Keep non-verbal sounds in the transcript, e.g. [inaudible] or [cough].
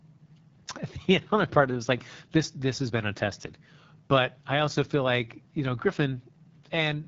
[laughs] the other part of it was like this this has been untested, but I also feel like you know Griffin, and